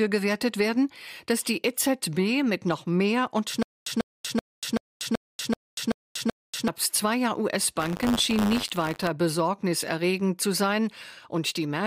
gewertet werden, dass die EZB mit noch mehr und Kollaps zweier US-Banken schien nicht weiter besorgniserregend zu sein und die